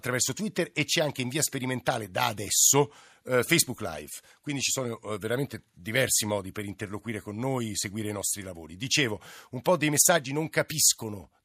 attraverso Twitter e c'è anche in via sperimentale da adesso eh, Facebook Live. Quindi ci sono eh, veramente diversi modi per interloquire con noi, seguire i nostri lavori. Dicevo, un po' dei messaggi non capiscono